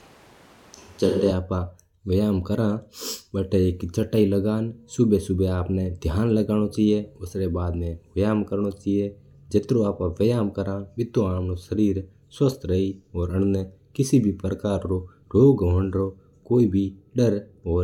ज्यू हेंगा ना व्यायाम करनो